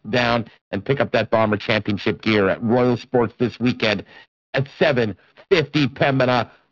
down and pick up that Bomber Championship gear at Royal Sports this weekend at 750 Pembina